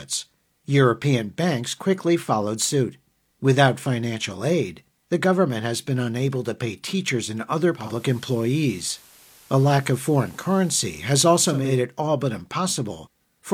European banks quickly followed suit. Without financial aid, the government has been unable to pay teachers and other public employees. A lack of foreign currency has also made it all but impossible for